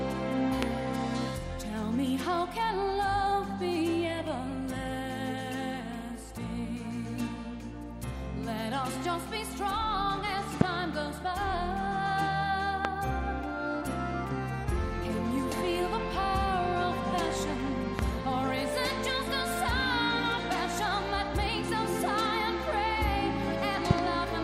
How can love be everlasting? Let us just be strong as time goes by.